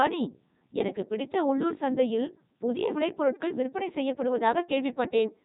“சிவானி, எனக்குப் பிடித்த உள்ளூர் சந்தையில் புதிய விளைபொருட்கள் விற்பனை செய்யப்படுவதாகக் கேள்விப்பட்டேன்,